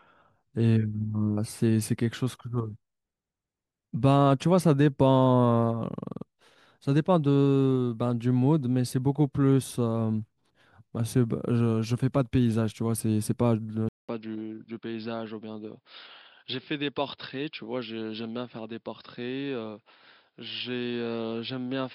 et euh, c'est, c'est quelque chose que je... Ben, tu vois, ça dépend, euh, ça dépend de, ben, du mood, mais c'est beaucoup plus, euh, ben, c'est- ben, je, je fais pas de paysage, tu vois, c'est, c'est pas, de- c'est pas du, du paysage ou bien de... J'ai fait des portraits, tu vois, j'ai- j'aime bien faire des portraits. euh, J'ai, euh, j'aime bien